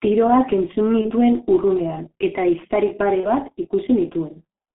Tiroak entzun nituen urrunean eta ehiztari pare bat ikusi nituen.